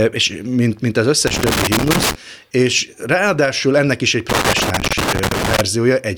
és, mint, mint az összes többi himnusz, és ráadásul ennek is egy protestáns verziója, egy